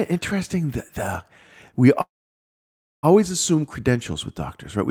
it interesting that the we always assume credentials with doctors, right? We